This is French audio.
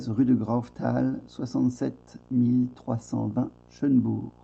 rue de Graufthal, soixante-sept mille trois cent vingt Schœnbourg